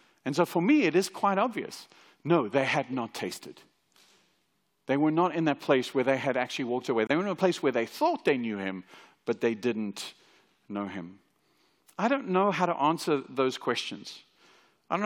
And so for me, it is quite obvious. No, they had not tasted. They were not in that place where they had actually walked away. They were in a place where they thought they knew him, but they didn't know him. I don't know how to answer those questions. I don't